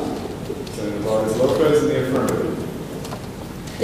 Vargas Lopez in the affirmative.